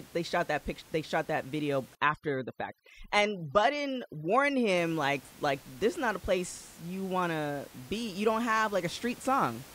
they shot that picture, they shot that video after the fact. And Budden warned him like like this is not a place you want to be. You don't have like a street song.